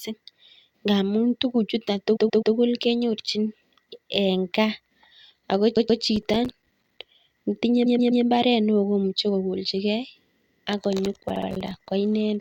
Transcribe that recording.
ngaamun tuguchutok tugul kenyorchin eng' gaa ako chito netinye mbaret neoo komuche kokoolchigei akonyo kwalda koinendet.